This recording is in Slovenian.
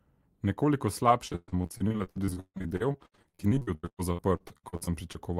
Nekoliko slabše sem ocenila tudi zgornji del, ki ni bil tako zaprt, kot sem pričakovala.